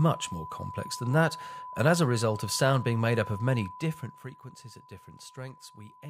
much more complex than that, and as a result of sound being made up of many different frequencies at different strengths, we